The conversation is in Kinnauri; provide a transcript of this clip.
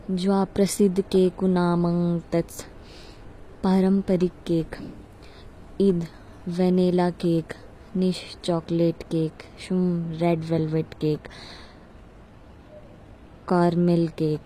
जवा प्रसिद्ध केक ऊ नामंग तच। पारंपरिक cake, vanilla cake, chocolate cake, velvet cake, caramel cake,